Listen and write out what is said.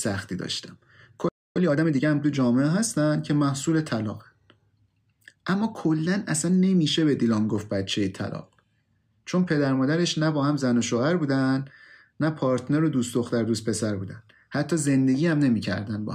سختی داشتم کلی آدم دیگه هم تو جامعه هستن که محصول طلاق اما کلا اصلا نمیشه به دیلان گفت بچه طلاق چون پدر مادرش نه با هم زن و شوهر بودن نه پارتنر و دوست دختر دوست پسر بودن حتی زندگی هم نمیکردن با